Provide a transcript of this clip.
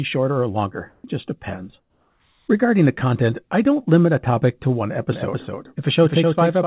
shorter or longer, it just depends. Regarding the content, I don't limit a topic to one episode. If a show takes five episodes,